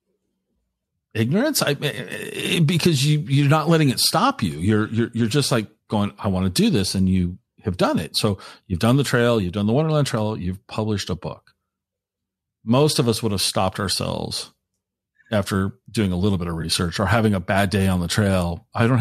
ignorance I, eh, eh, because you you're not letting it stop you you're you're you're just like going I want to do this and you have done it so you've done the trail you've done the wonderland trail you've published a book most of us would have stopped ourselves after doing a little bit of research or having a bad day on the trail I don't